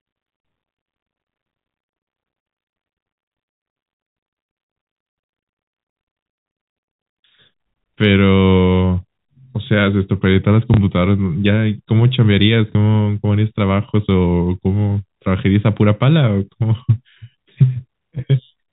Pero, o sea, se estropearían todas las computadoras. ¿no? Ya, ¿cómo chambearías? ¿Cómo, cómo harías trabajos? ¿O cómo trabajarías a pura pala? ¿O cómo?